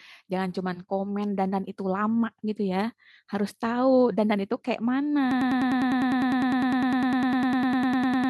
Jangan cuman komen dandan itu lama gitu ya. Harus tahu dandan itu kayak mana